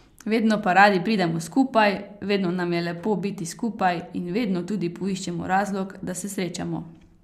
Vedno pa radi pridemo skupaj, vedno nam je lepo biti skupaj in vedno tudi poiščemo razlog, da se srečamo.